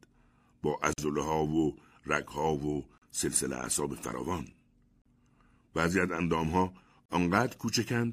با ازوله ها و رگ ها و سلسله اعصاب فراوان بعضی از اندام ها آنقدر کوچکند